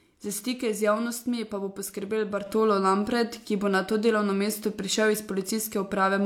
Za stike z javnostmi pa bo skrbel Bartolo Lampret, ki bo na to delovno mesto prišel iz Policijske uprave